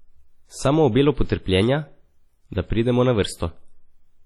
Samo obilo potrpljenja, da pridemo na vrsto.